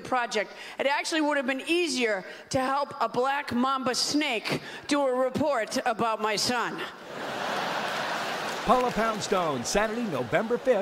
project, it actually would have been easier to help a black mamba snake do a report about my son. Paula Poundstone, Saturday, November 5th